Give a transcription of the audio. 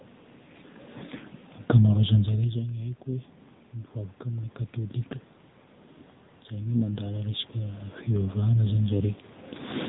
Ankamarozan-jare zagny haiko hoe mivavaka amina katôlika. Zagny hoe mandala resaka fivavahagna zagny zare.